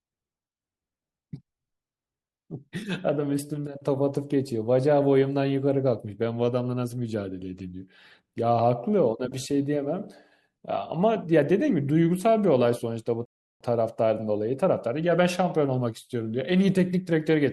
Adam üstümden top atıp geçiyor. Bacağı boyumdan yukarı kalkmış. Ben bu adamla nasıl mücadele edeyim diyor. Ya haklı ona bir şey diyemem. Ya Ama ya dediğim gibi duygusal bir olay sonuçta bu taraftarın dolayı. Taraftar da, ya ben şampiyon olmak istiyorum diyor. En iyi teknik direktörü